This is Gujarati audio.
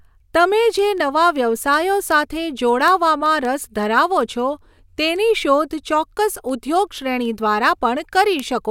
તમે જે નવા વ્યવસાયો સાથે જોડાવામાં રસ ધરાવો છો તેની શોધ ચોક્કસ ઉદ્યોગ શ્રેણી દ્વારા પણ કરી શકો